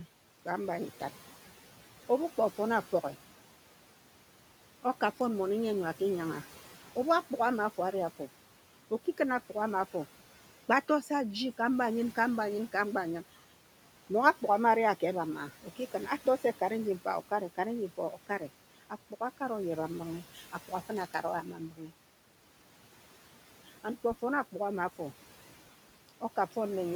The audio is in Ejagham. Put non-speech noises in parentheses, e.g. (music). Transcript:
ka mba nyi tat. Obhu kpe ofona kpugha, oka fon moniyen nyo a ki nyangha, obhu akpuga ama afo ari afo oki khin akpuga ama afo, kpeato se aji ka mba nyin, ka mba nyin, nong akpuga ama aria ka ebham, oki khin, a to se kari inji fa o, okare, kare nji fa okare. Akpuga akara oyebhamingh, akpuga fine a kara oyama mbinghe. And (unintelligible) kpe ofona akpuga amafo, oka fon nne nyo